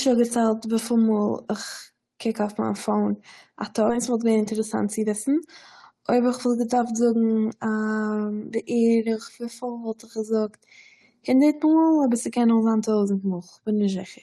אפגעציילט וויפיל מאל איך קוק אויף מיין פאון א טאג, מיין עס וואלט געווען אינטערעסאנט צו וויסן. אויב איך וואלט געדארפט זאגן א בערך וויפיל וואלט איך געזאגט? הונדערט מאל, אבער ס'קען אויך זיין טויזנט מאל, איך בין נישט זיכער